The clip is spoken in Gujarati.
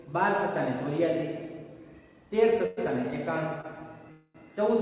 બાર સત્તા ને ચોર્યાસી તેર સત્તા ને એકાણું ચૌદ